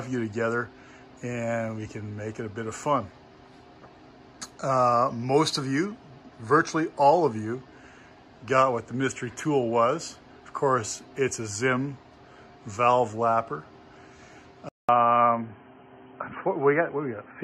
of you together and we can make it a bit of fun. Uh, most of you, virtually all of you, got what the mystery tool was. Of course, it's a Zim valve lapper. Um, we got what we got